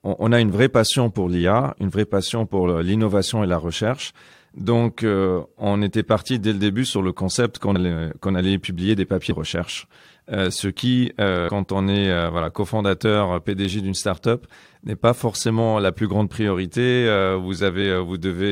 on, a une vraie passion pour l'IA, une vraie passion pour l'innovation et la recherche. Donc euh, on était parti dès le début sur le concept qu'on allait, publier des papiers recherche. Euh, ce qui, quand on est voilà, cofondateur, PDG d'une startup, n'est pas forcément la plus grande priorité. vous, avez, vous devez